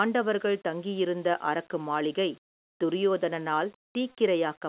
பாண்டவர்கள் தங்கியிருந்த அரக்கு மாளிகை, துரியோதனால் தீக்கிரையாக்கப்பட்டது.